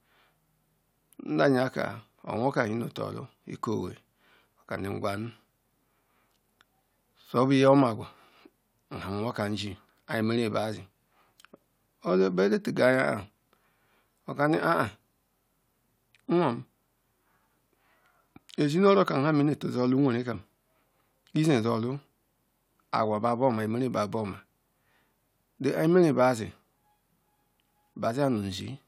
anyi ngwa zulam seh omagwu nwo kaji obele taga anya ezine oro kam izaga doh la nwere kam bah zah neh ezi